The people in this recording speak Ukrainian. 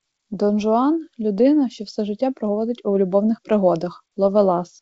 Дон-Жуан - людина, що все життя проводить у любовних пригодах, ловелас